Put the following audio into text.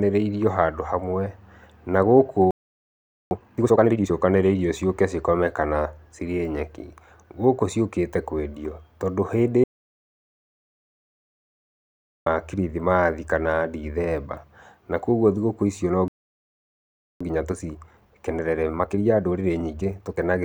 cicokanĩrĩirio handũ hamwe, na gũkũ ti gũcokanĩrĩrio icokanĩrĩirio ciũke cikome kana cirĩe nyeki, gũkũ ciũkĩte kwendio. Tondũ hĩndĩ ma kirithimathi kana ndithemba, na koguo thigũkũ ici no nginya tũcikenerere makĩria ndũrĩrĩ nyingĩ tũkenagĩrĩra